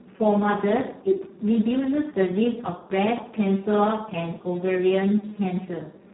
for mothers it reduces the risk of breast cancer and ovarian cancer